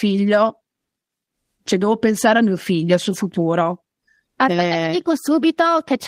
figlio, cioè devo pensare a mio figlio, al suo futuro. Allora, eh. dico subito che c'è